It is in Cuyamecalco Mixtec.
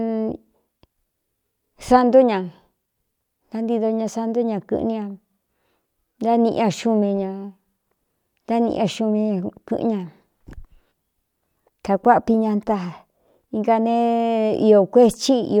do ña santú ña kɨ̄ꞌɨ́n ia ntániꞌi ña xumi ña ntániꞌi a xumí kɨ̄ꞌɨn ña kakuáꞌa piñata inga nee iō kuechi